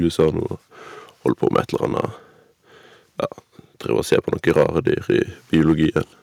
USA nå og holder på med et eller anna, ja, driver og ser på noen rare dyr i biologien.